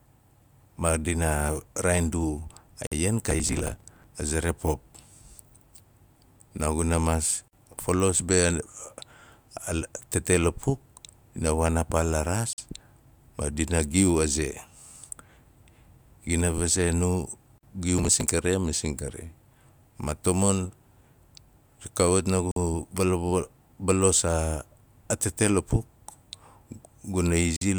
ma dina raain du a ian ka izi la zera pop, naaguna maas falos be a mun tete lapuk dina waan a paa la raas ma dina giu a ze. Dina vazei nu, giu masing kare, masing kare. Ma tamon kawat naagu valos aa tete lapuk guna izi